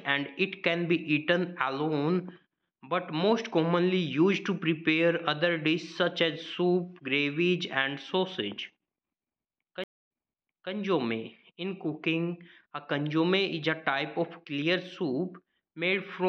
and it can be eaten alone but most commonly used to prepare other dishes such as soup gravies and sausage consomme in cooking, a consomme is a type of clear soup made